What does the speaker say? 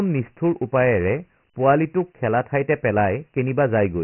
নিষ্ঠুৰ উপায়েৰে পোৱালীটোক খেলা ঠাইতে পেলাই কেনিবা যায়গৈ